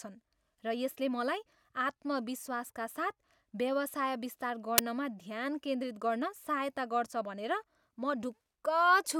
छन् र यसले मलाई आत्मविश्वासका साथ व्यवसाय विस्तार गर्नमा ध्यान केन्द्रित गर्न सहायता गर्छ भनेर म ढुक्क छु।